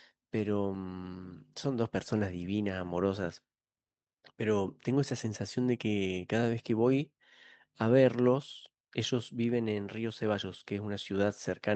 pero mm, son dos personas divinas, amorosas, pero tengo esa sensación de que cada vez que voy a verlos. Ellos viven en Río Ceballos, que es una ciudad cercana